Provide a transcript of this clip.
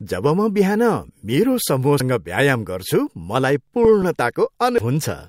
जब म बिहान मेरो समूहसँग व्यायाम गर्छु मलाई पूर्णताको अनुभव हुन्छ।